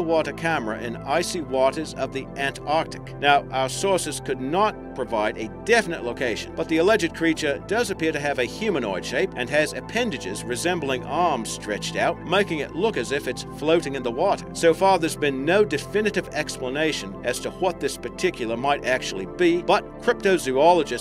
underwater camera in icy waters of the Antarctic. Now, our sources could not provide a definite location, but the alleged creature does appear to have a humanoid shape and has appendages resembling arms stretched out, making it look as if it's floating in the water. So far, there's been no definitive explanation as to what this particular might actually be, but cryptozoologists